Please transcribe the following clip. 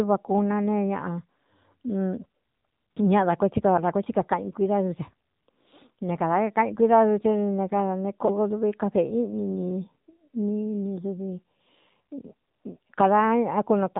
kuna nee ñꞌ ñ a ñaꞌa da kuétsi kakaꞌin kuidádú de ne kādā kákaꞌin kuídádu te dɨ ne káda ne koꞌodu ko duvi ka vēꞌe íꞌni nī ní ni dɨvi kādā ñaꞌá kunu